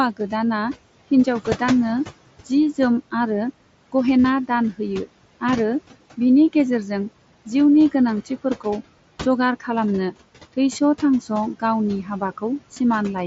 गोदाना हिनजाव गोदाननो जि जोम आरो गहेना दान होयो आरो बिनि गेजेरजों जिउनि गोनांथिफोरखौ जगार खालामनो थैस' थांस' गावनि हाबाखौ सिमान